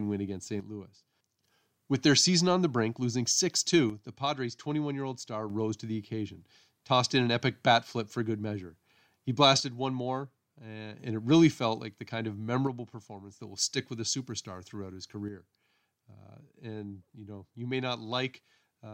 win against St. Louis. With their season on the brink, losing 6 2, the Padres' 21 year old star rose to the occasion, tossed in an epic bat flip for good measure. He blasted one more, eh, and it really felt like the kind of memorable performance that will stick with a superstar throughout his career. Uh, and you know, you may not like